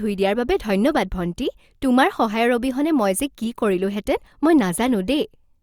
ধুই দিয়াৰ বাবে ধন্যবাদ ভণ্টী। তোমাৰ সহায়ৰ অবিহনে মই যে কি কৰিলোহেঁতেন মই নাজানো দেই।